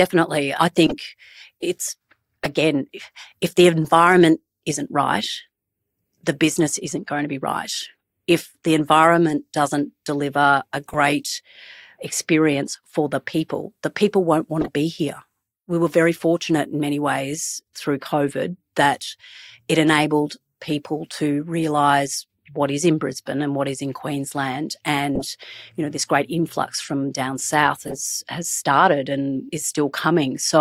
definitely. I think it's again, if, if the environment isn't right, the business isn't going to be right. If the environment doesn't deliver a great experience for the people, the people won't want to be here. We were very fortunate in many ways through COVID that it enabled people to realise what is in Brisbane and what is in Queensland. And, you know, this great influx from down south has has started and is still coming. So